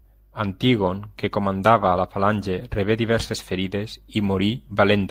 Antígon, que comandava la falange, rebé diverses ferides i morí